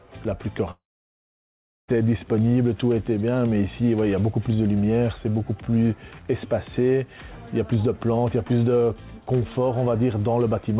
la plus correcte. était disponible, tout était bien, mais ici, il y a beaucoup plus de lumière, c'est beaucoup plus espacé, il y a plus de plantes, il y a plus de confort, on va dire, dans le bâtiment